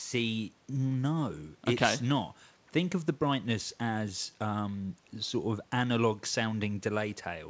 see, no, okay. it's not. Think of the brightness as um, sort of analog sounding delay tails